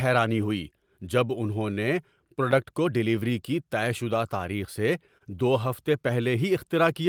حیرانی ہوئی جب انہوں نے پروڈکٹ کو ڈلیوری کی طے شدہ تاریخ سے دو ہفتے پہلے ہی اختراع